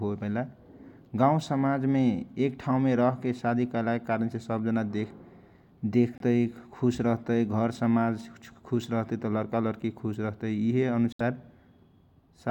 होवेला गाउँ समाज मे एक ठाउ मे रहके शदी कैला के कारणसे सबजाना देखतई खुस रहतई घर समाज खुस रहतई त लरका लड़की खुस रहतई त इहे अनुसार